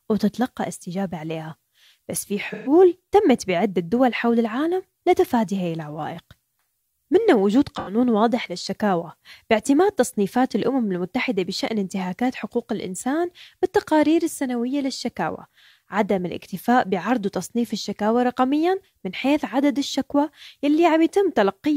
وتتلقى استجابة عليها بس في حلول تمت بعدة دول حول العالم لتفادي هاي العوائق منا وجود قانون واضح للشكاوى باعتماد تصنيفات الأمم المتحدة بشأن انتهاكات حقوق الإنسان بالتقارير السنوية للشكاوى عدم الاكتفاء بعرض وتصنيف الشكاوى رقميا من حيث عدد الشكوى يلي عم يتم تلقيها